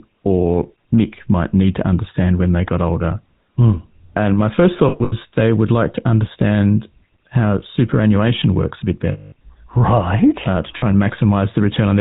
or Mick might need to understand when they got older. Mm. And my first thought was they would like to understand how superannuation works a bit better. Right. Uh, to try and maximize the return on their